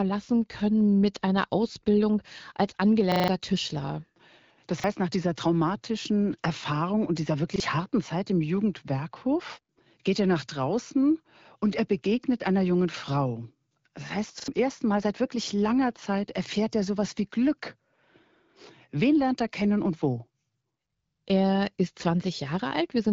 verlassen können mit einer Ausbildung als angelernter Tischler. Das heißt, nach dieser traumatischen Erfahrung und dieser wirklich harten Zeit im Jugendwerkhof geht er nach draußen und er begegnet einer jungen Frau. Das heißt, zum ersten Mal seit wirklich langer Zeit erfährt er sowas wie Glück. Wen lernt er kennen und wo? Er ist 20 Jahre alt, wir sind